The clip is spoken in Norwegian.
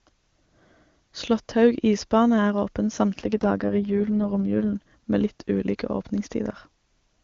Slåtthaug isbane er åpen samtlige dager i julen og romjulen med litt ulike åpningstider.